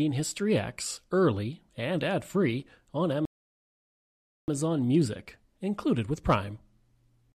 History X early and ad free on Amazon Music, included with Prime.